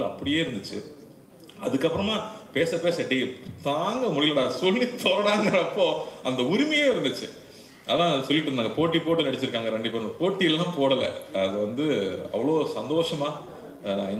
அப்படியே இருந்துச்சு அதுக்கப்புறமா பேச பேச டே தாங்க முடியல சொல்லி தோடாங்கிறப்போ அந்த உரிமையே இருந்துச்சு அதான் சொல்லிட்டு இருந்தாங்க போட்டி போட்டு நடிச்சிருக்காங்க ரெண்டு பேரும் போட்டியெல்லாம் போடலை அது வந்து அவ்வளோ சந்தோஷமாக